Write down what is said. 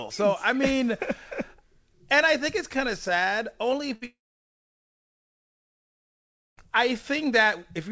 So I mean, and I think it's kind of sad only I think that if